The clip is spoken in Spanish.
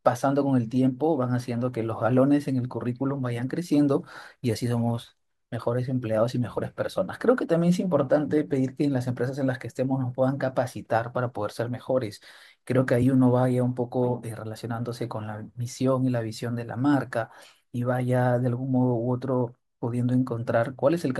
pasando con el tiempo van haciendo que los galones en el currículum vayan creciendo y así somos mejores empleados y mejores personas. Creo que también es importante pedir que en las empresas en las que estemos nos puedan capacitar para poder ser mejores. Creo que ahí uno vaya un poco eh, relacionándose con la misión y la visión de la marca y vaya de algún modo u otro pudiendo encontrar cuál es el